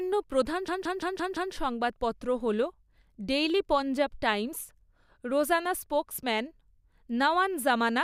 প্রধান সংবাদপত্র হল daily Punjab Times, Rozana Spokesman, Nawan জামানা